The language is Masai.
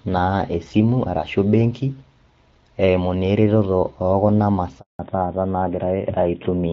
naa esimu arashu benki eimu neeretoto ookuna masaa taata nagirai aitumia.